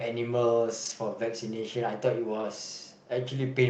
animals for vaccination I thought it was actually